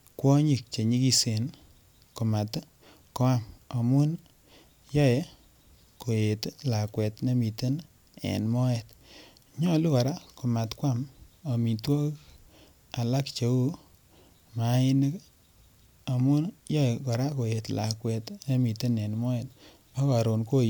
kwonyiik chenyigiseen komat kwaam amuun yoen koeet lakweet nemitenen moet, nyolu koraa komat kwaam omitogik alak cheuu maainik iih amuun yoe kora koeet lakweet nemiten moet ak karoon koimi